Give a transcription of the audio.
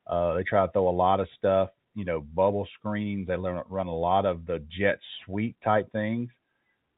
Uh, they try to throw a lot of stuff, you know, bubble screens. They run a lot of the jet sweep type things